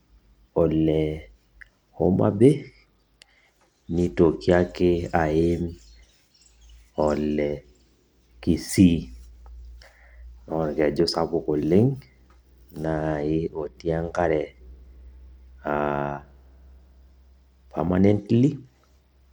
ole homabei nitoki ake aim ole kisii na orkeju sapuk oleng otii enkare permanently